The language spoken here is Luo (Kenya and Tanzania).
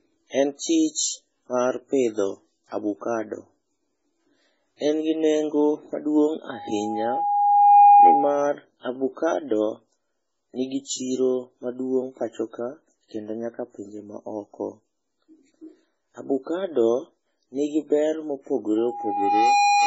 en tich mar pitho abukado. En gi nengo maduong' ahinya nimar abukado nigi chiro maduong' pacho ka kendo nyaka pinje maoko. Abukado nigi ber mopogore opogore